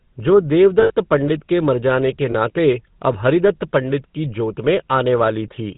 जो देवदत्त पण्डित के मर जाने के नाते, अब हरिदत्त पण्डित की जोत में आने वाली थी